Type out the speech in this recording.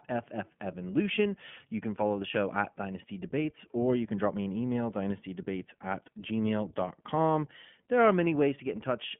FFEvanlucian. You can follow the show at Dynasty Debates, or you can drop me an email, dynastydebates at gmail.com. There are many ways to get in touch